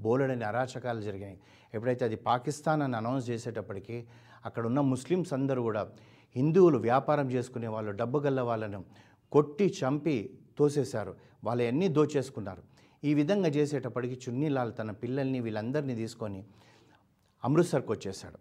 బోలెడని అరాచకాలు జరిగాయి ఎప్పుడైతే అది పాకిస్తాన్ అని అనౌన్స్ చేసేటప్పటికీ అక్కడ ఉన్న ముస్లిమ్స్ అందరూ కూడా హిందువులు వ్యాపారం చేసుకునే వాళ్ళు డబ్బు గల్ల వాళ్ళను కొట్టి చంపి తోసేశారు వాళ్ళన్నీ దోచేసుకున్నారు ఈ విధంగా చేసేటప్పటికి చున్నీలాల్ తన పిల్లల్ని వీళ్ళందరినీ తీసుకొని అమృత్సర్కి వచ్చేసాడు